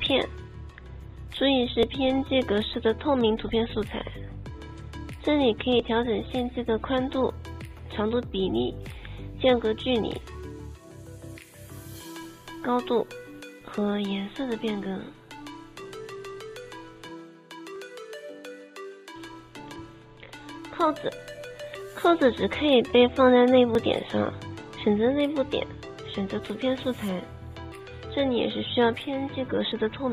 片，注意是 PNG 格式的透明图片素材。这里可以调整线迹的宽度、长度比例、间隔距离。高度和颜色的变更。扣子，扣子只可以被放在内部点上。选择内部点，选择图片素材，这里也是需要 PNG 格式的透